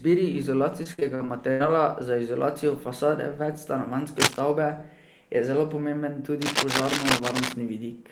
izbiri izolacijskega materiala za izolacijo fasade večstanovanjske stavbe je zelo pomemben tudi požarno varnostni vidik.